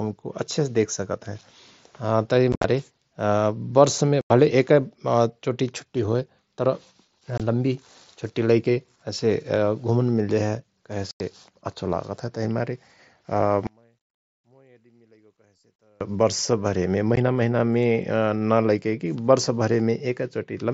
ठाउँके अच्छेसे देख सकत हयं । तहि मारे बर्ष भरेमे भले एकय चोटी छुट्टि होय तर लम्वी छुट्टि लैके ऐसे घुमन मिलजयहय कहेसे अच्छो लागत हय । तहिमारे मय मोय यदि मिलैगो कहेसे त बर्ष भरेमे महिना महिना मे ना लेके कि वर्ष भरेमे एकय चोटी